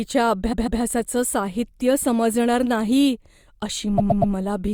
अभ्यासाचं साहित्य समजणार नाही अशी मला